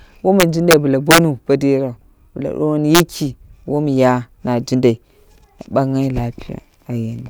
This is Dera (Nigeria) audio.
wo min jindai bla boniu, bo derau bla duwoni yiki wom ya jindai, na banghai lafiya. Ayeni.